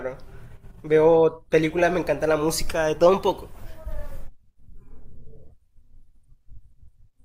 Veo películas, me encanta la música, de todo un poco.